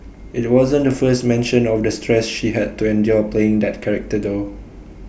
IT wasn't the first mention of the stress she had to endure playing that character though